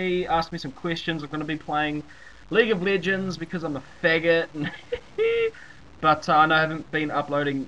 me, ask me some questions. I'm going to be playing League of Legends because I'm a faggot. but uh, I know I haven't been uploading